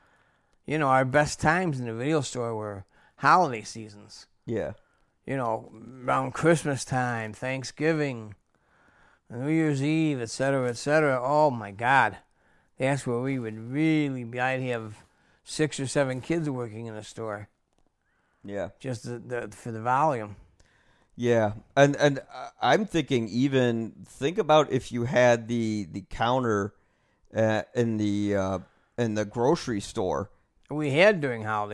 You know, our best times in the video store were holiday seasons. Yeah. You know, around Christmas time, Thanksgiving, New Year's Eve, et cetera, et cetera. Oh my God. That's where we would really be. I'd have six or seven kids working in the store. Yeah. Just the, the, for the volume. Yeah, and and uh, I'm thinking even think about if you had the the counter uh, in the uh, in the grocery store. We had during holiday